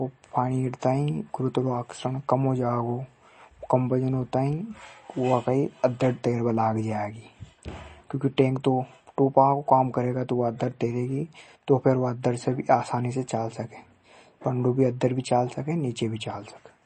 भी चला सका।